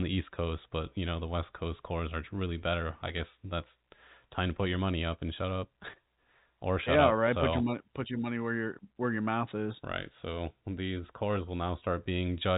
the East Coast, but you know the West Coast corps are really better. I guess that's time to put your money up and shut up. or shut yeah, up. right. So, put your money, put your money where your where your mouth is. Right. So these corps will now start being judged